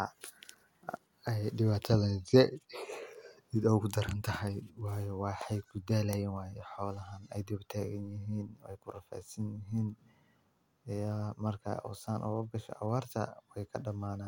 raaca ay dhawaan jallay zayd idagu darantahay waayo waaxay ku daalayn waayo xoolahan ay dib u taegn yahiin way ku rafeesin yahiin. Markay usnaan ugu bisha awaarta way ka dhamaanayaan